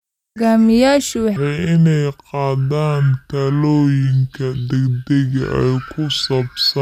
Hoggaamiyeyaashu waa inay qaadaan tallaabooyin degdeg ah oo ku saabsan